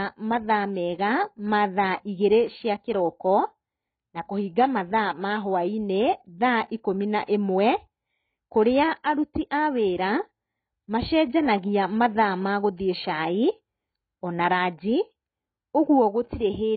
mathaa mega, ma thaa igĩrĩ cia kĩroko, na kũhinga mathaa mahwa-inĩ thaa ikũmi na ĩmwe, kũrĩa aruti a wĩra macenjanagia mathaa magũthiĩ cai ona ranji, ũguo gũtirĩ